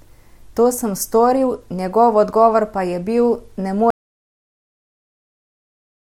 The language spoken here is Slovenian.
To sem storil, njegov odgovor pa je bil: "'Ne moremo zgodi.